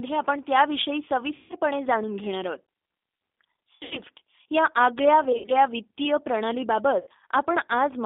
आपण त्याविषयी सविस्तरपणे जाणून घेणार आहोत स्विफ्ट या आगळ्या वेगळ्या वित्तीय प्रणालीबाबत आपण आज